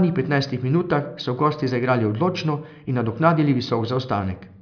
petnajstih minutah so gosti zaigrali odločno in nadoknadili visok zaostanek.